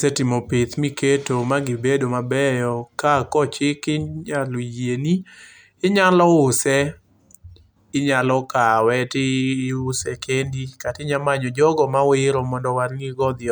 kisetimo pith, miketo magibedo mabeyo ka kochiki inyalo yieni. Inyalo use, inyalo kawe tiuse kendi kata inyalo manyo jogo mawero mondo owarnigo, odhi